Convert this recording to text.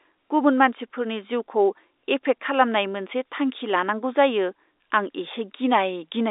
गुबुन मानसिफोरनि जिउखौ एफेक्ट खालामनाय मोनसे थांखि लानांगौ जायो, आं इसे गिनाय गिनाय